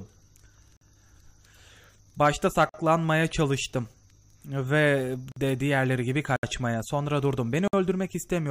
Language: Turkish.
Başta saklanmaya çalıştım ve de diğerleri gibi kaçmaya. Sonra durdum. Beni öldürmek istemiyordu.